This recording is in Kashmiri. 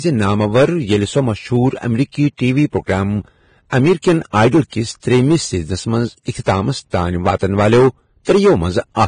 ناموَر ییٚلہِ سۄ مشہوٗر امریکی T V programme American Idol کِس تریٚیِمِس سیزنس منٛز اِختِتامَس تانۍ واتن والیٚو ترٛیٚیو منٛزٕ